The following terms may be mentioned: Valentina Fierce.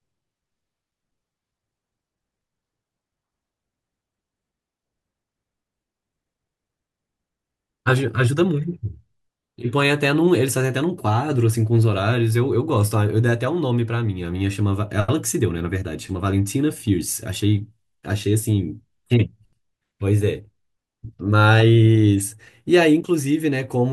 aju- ajuda muito. E põe até num. Eles fazem até num quadro, assim, com os horários. Eu, eu gosto. Ah, Eu dei até um nome pra minha. A minha chama. Va- é Ela que se deu, né, na verdade. Chama Valentina Fierce. Achei. Achei assim. Sim. Pois é. Mas. E aí, inclusive, né, como